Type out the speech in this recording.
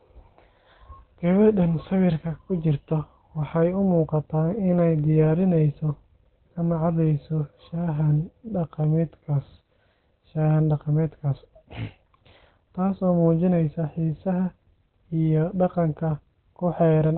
Gabadhan sawirka ku jirta waxay u muuqataa inay diyaarineyso ama cabayso shaahan dhaqameedkaas, taas oo muujineysa xiisaha iyo dhaqanka ku xeeran